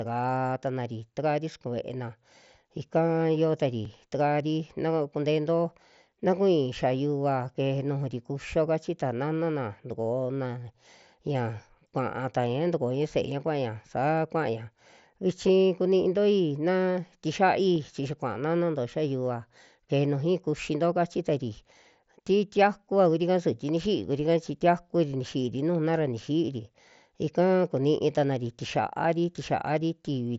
takaa tanari takari suku ve'ena, ika yo'otari takari yo'o kunteento na kui xa'a yuva keje nu'uri kuxio kachi ta nana'na takoonaña, kua'anaña tukuña se'eña kuaña saa kuaña, vichi kuniintoi na tixia'ai chi xaa kuaa nananto xa'a yuva keje nu'ui kuxinto kachitari, ti tiakuva kurika suvi ti ni xi'i kurika, chi tiakuri nixi'iri nujuna ra ni xi'iri, ika kunii tanari tixaari, tixiaari tiivi